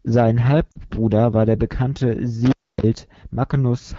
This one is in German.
Sein Halbbruder war der bekannte Seeheld Magnus